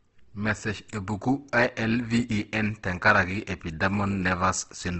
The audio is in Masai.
Mesesh epuku ILVEN tenkaraki epidermal nevus